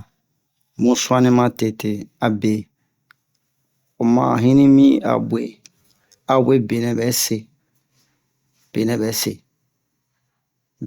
mu su'anni matete abe oma hinni min a bue awe benɛ bɛse benɛ bɛse